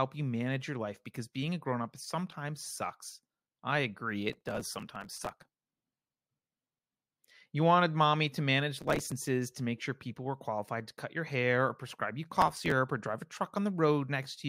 help you manage your life because being a grown up sometimes sucks. I agree, it does sometimes suck. You wanted mommy to manage licenses to make sure people were qualified to cut your hair or prescribe you cough syrup or drive a truck on the road next to